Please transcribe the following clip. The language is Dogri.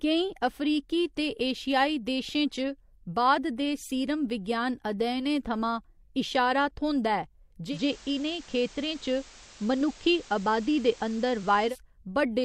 केईं अफ्रीकी ते एशियाई देशें च बाद दे सीरमविज्ञान अध्ययनें थमां इशारा थ्होंदा ऐ जे इ'नें खेतरें च मनुक्खी अबादी दे अंदर वायरस बड्डे